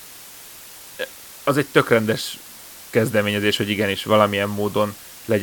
az egy tökrendes kezdeményezés, hogy igenis valamilyen módon